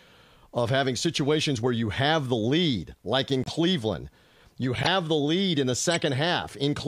of having situations where you have the lead, like in Cleveland. You have the lead in the second half in